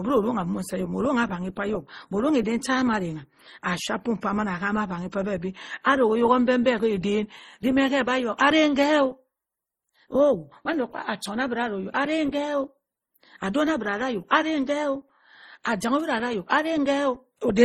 modira arrong ownn sa monronng abanni pa ayok moronng cha amma ananng ephypum paman bẹ hami avanni pabẹ ara oyok epenper ka aden rima ke bi ayi aran kẹ-o adon a bira ara ayok arrang ke-o oda